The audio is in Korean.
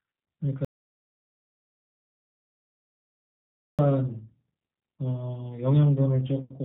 그러니까 필요한 어, 영양분을 조금